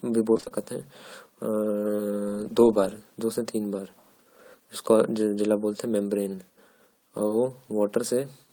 ह। कोटिंग दो से तीन बार